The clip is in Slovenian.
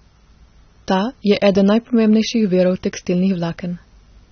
Ta je eden najpomembnejših virov tekstilnih vlaken.